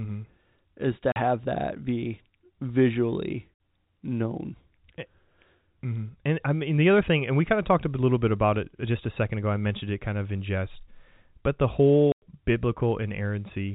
mm-hmm. is to have that be visually known. Mm-hmm. And I mean, the other thing, and we kind of talked a little bit about it just a second ago. I mentioned it kind of in jest, but the whole biblical inerrancy,